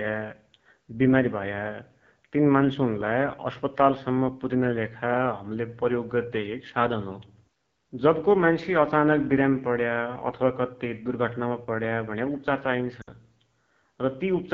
विमारी भया तिन मान्सुनलाई अस्पत्तालसम्म पुर्युनाकीलेखा हमले प्रयोग गद्या एक साधन हो । जब कोइ मान्सु अचानक विमारी पड्या, अथवा कत्ते दुर्धटनामा पड्या भुण्या उपचार चाहिन्छ । र ति उपचार